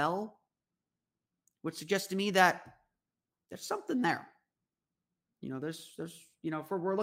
well which suggests to me that there's something there. You know, there's there's you know, if we're, we're